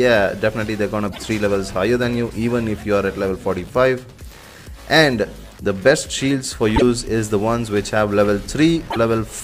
yeah definitely they're gonna three levels higher than you even if you are at level 45 and the best shields for you use is the ones which have level 3 level